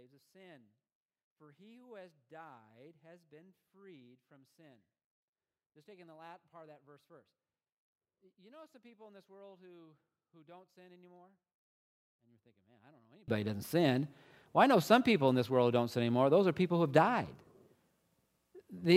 of sin. For he who has died has been freed from sin. Just taking the last part of that verse first. You know some people in this world who, who don't sin anymore? And you're thinking, man, I don't know anybody doesn't sin. Well, I know some people in this world who don't sin anymore. Those are people who have died they,